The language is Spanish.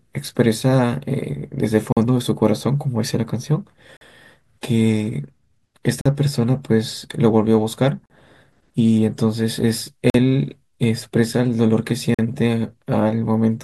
expresa eh, desde el fondo de su corazón, como dice la canción, que esta persona pues lo volvió a buscar y entonces es él expresa el dolor que siente al momento